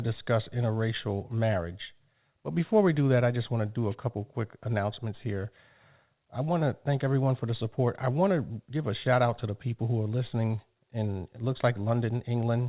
discuss interracial marriage. But before we do that, I just want to do a couple quick announcements here. I want to thank everyone for the support. I want to give a shout out to the people who are listening in, it looks like London, England,